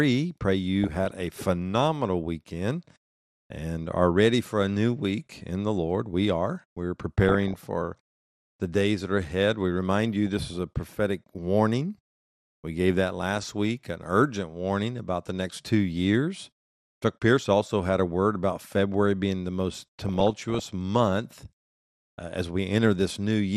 Pray you had a phenomenal weekend and are ready for a new week in the Lord. We are. We're preparing for the days that are ahead. We remind you this is a prophetic warning we gave that last week, an urgent warning about the next two years. Chuck Pierce also had a word about February being the most tumultuous month uh, as we enter this new